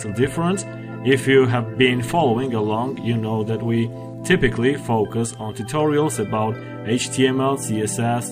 different. If you have been following along, you know that we typically focus on tutorials about HTML, CSS,